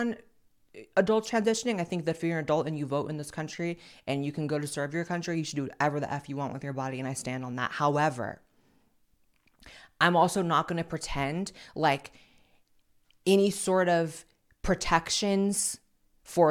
on adult transitioning, I think that if you're an adult and you vote in this country and you can go to serve your country, you should do whatever the F you want with your body. And I stand on that. However, I'm also not going to pretend like any sort of protections for